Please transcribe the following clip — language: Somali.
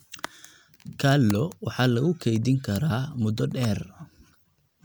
Kallo waxaa lagu kaydin karaa muddo dheer.